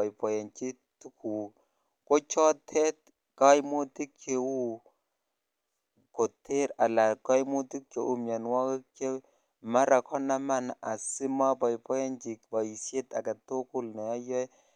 aboiboichi kochotet koimutik ko cheu koter alan koimutik cheu mionwokik che mara konaman asimoboiboichi boishet agetugul neoyoe